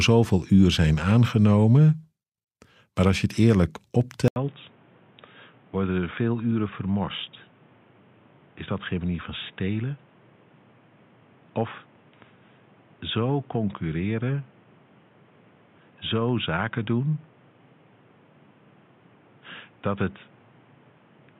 zoveel uur zijn aangenomen, maar als je het eerlijk optelt, worden er veel uren vermorst. Is dat geen manier van stelen? Of zo concurreren zo zaken doen, dat het